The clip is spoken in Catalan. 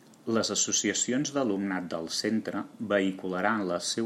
Les associacions d'alumnat del centre vehicularan la